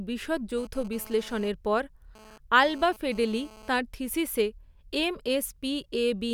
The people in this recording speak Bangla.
বিশদ যৌথ বিশ্লেষণের পর, আলবা ফেডেলি তাঁর থিসিসে, এমএস পিএবি